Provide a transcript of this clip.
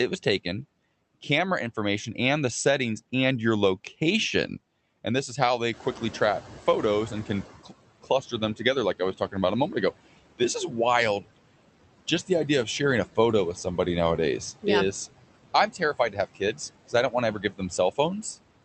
it was taken, camera information, and the settings and your location. And this is how they quickly track photos and can cl- cluster them together, like I was talking about a moment ago. This is wild. Just the idea of sharing a photo with somebody nowadays yeah. is. I'm terrified to have kids because I don't want to ever give them cell phones